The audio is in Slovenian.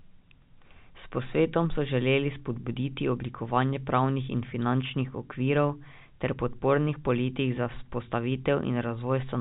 S posvetom so želeli spodbuditi oblikovanje pravnih in finančnih okvirov ter podpornih politik za vzpostavitev in razvoj